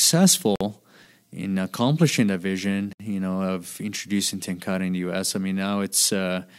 successful in accomplishing that vision, you know, of introducing Tenkara in the U.S. I mean, now it's uh,